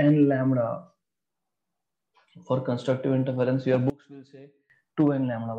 n lambda. For constructive interference, your books will say 2n lambda